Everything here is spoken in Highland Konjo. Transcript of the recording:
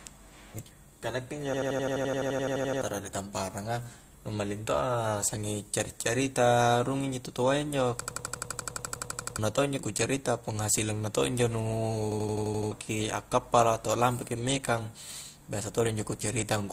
ka nakke injo pantara ri tamparanga nu maling to a sangi cari-cari ta rung injo tu toayya injo anunna to njo ku carita, penghasilanna to' injo lampaki a kappala atau lampaki mekang biasa todo injo ku carita angkua